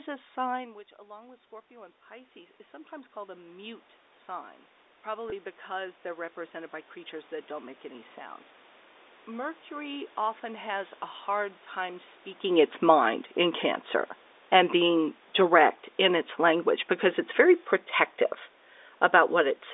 a sign which, along with Scorpio and Pisces, is sometimes called a mute sign, probably because they're represented by creatures that don't make any sounds. Mercury often has a hard time speaking its mind in Cancer and being direct in its language because it's very protective about what it